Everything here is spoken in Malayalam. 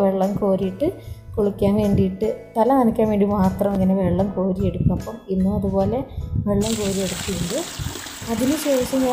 വെള്ളം കോരിയിട്ട് കുളിക്കാൻ വേണ്ടിയിട്ട് തല നനയ്ക്കാൻ വേണ്ടി മാത്രം ഇങ്ങനെ വെള്ളം കോരിയെടുക്കും അപ്പം ഇന്നും അതുപോലെ വെള്ളം കോരിയെടുത്തിട്ടുണ്ട് അതിനുശേഷം ഞാൻ